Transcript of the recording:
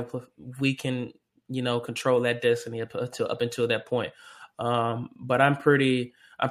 we can you know control that destiny up until uh, up until that point. Um, but I'm pretty I'm